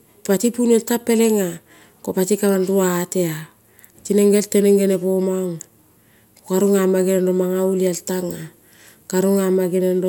pati punong teng pelengea kopati kamangrua tea, tineng gerel teneng ngere pomongea, ka ningama ngeniong rong manga olial tangea, karungama ngeniong